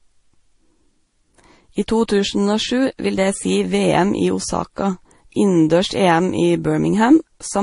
I 2007 vil det si VM i Osaka, innendørs-EM i Birmingham,